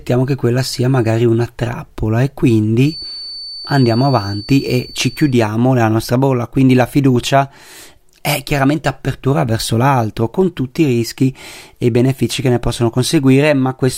che quella sia magari una trappola e quindi andiamo avanti e ci chiudiamo la nostra bolla, quindi la fiducia è chiaramente apertura verso l'altro con tutti i rischi e i benefici che ne possono conseguire, ma questo